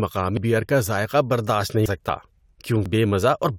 مقامی بیئر کا ذائقہ برداشت نہیں سکتا کیونکہ بے مزہ اور